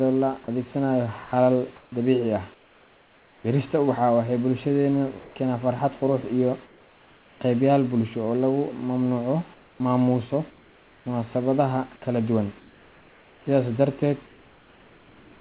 oo la adeegsanayo xalal dabiici ah. Beerista ubaxa waxay bulshada keenaysaa farxad, qurux, iyo ka qeybgal bulsho oo lagu maamuuso munaasabadaha kala duwan. Sidasi darted